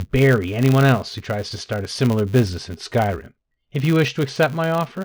and bury anyone else who tries to start a similar business in Skyrim. If you wish to accept my offer,